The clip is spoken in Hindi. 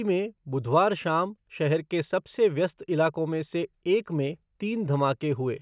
में बुधवार शाम शहर के सबसे व्यस्त इलाकों में से एक में तीन धमाके हुए।